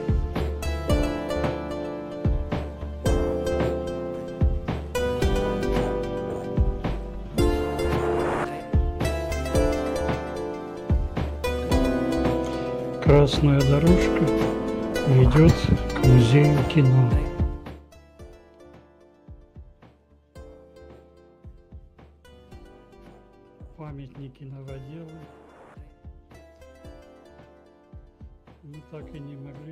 красная дорожка ведет к музею кино. Памятники новоделы мы так и не могли